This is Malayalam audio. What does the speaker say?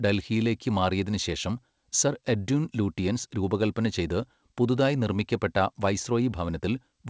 ഡൽഹിയിലേക്ക് മാറിയതിനുശേഷം, സർ എഡ്വിൻ ലൂട്ടിയൻസ് രൂപകൽപ്പന ചെയ്ത് പുതുതായി നിർമ്മിക്കപ്പെട്ട വൈസ്രോയി ഭവനത്തിൽ